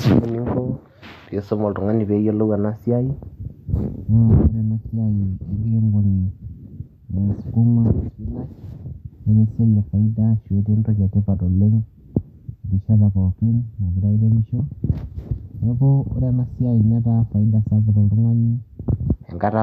ore eninko pee isum oltungani pee eyiolou enasiai enkiremore, esukuma netaa esiai efaida, etaa entoki etipat oleng'neeku ore enaisiai netaa faida to oltungani enkata